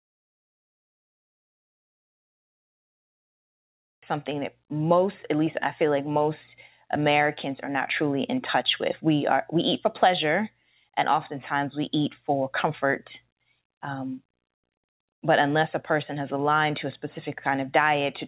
something that most, at least I feel like most Americans are not truly in touch with. We are we eat for pleasure, and oftentimes we eat for comfort. Um, but unless a person has aligned to a specific kind of diet to